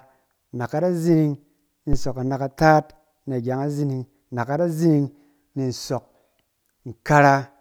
anakat azining ni nsɔk kanakataat na gyeng azining, anakat azining ni nsɔk nkara,